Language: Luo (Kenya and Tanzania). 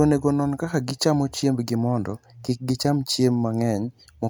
onego onon kaka gichamo chiembgi mondo kik gicham chiemb mang'eny